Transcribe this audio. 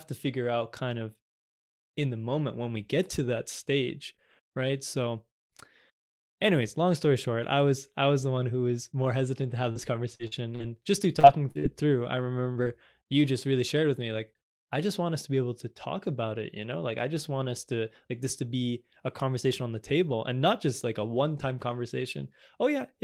to figure out kind of in the moment when we get to that stage, right? So anyways, long story short, I was I was the one who was more hesitant to have this conversation and just through talking it through, I remember you just really shared with me like I just want us to be able to talk about it, you know? Like I just want us to like this to be a conversation on the table and not just like a one-time conversation. Oh yeah,